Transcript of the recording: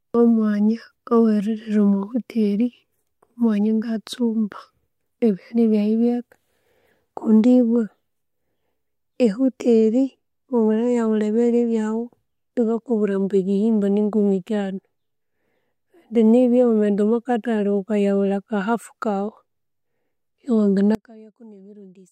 Omwanya oweririra omwa hoteri kumwanya ingatsumba ebyalya byaghi byeka kundi bwa, ehuteri wangayaghulha ebyalya byaghu ibakubwira ambu ebihimba ni ngumi ethanu. Nibya wamaghenda omwakathale ghukayaghulha akahafu kaghu, iwangana kalyaku nemirundi